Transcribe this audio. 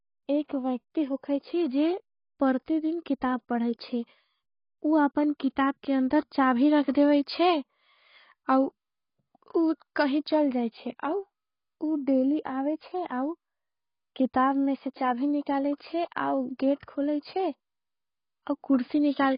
एक व्याख्यान होगा है जे परती दिन किताब पढ़ाईच्छे। वो अपन किताब के अंदर चाभी रख देवाईच्छे वो कहीं। चल जाईच्छे वो डेली आवेच्छे किताब में से चाभी निकालेच्छे। गेट खोलेच्छे कुड़सी निकाल